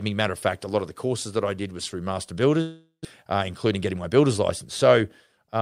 me. Matter of fact, a lot of the courses that I did was through Master Builders, uh, including getting my builder's license. So,